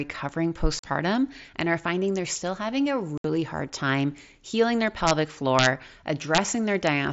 recovering postpartum and are finding they're still having a really hard time healing their pelvic floor, addressing their diastasis